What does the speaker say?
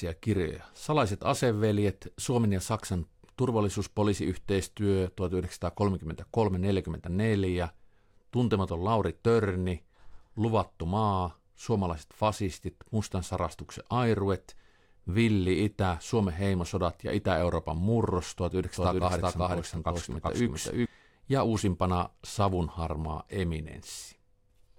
kirjoja. Salaiset aseveljet, Suomen ja Saksan turvallisuuspoliisiyhteistyö 1933 1944 Tuntematon Lauri Törni, Luvattu maa, suomalaiset fasistit, mustan sarastuksen airuet, villi itä, Suomen heimosodat ja Itä-Euroopan murros 1918-21 ja uusimpana savunharmaa eminenssi.